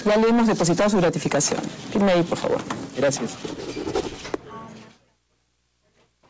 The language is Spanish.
Ya le hemos depositado su gratificación. Firme ahí, por favor. Gracias.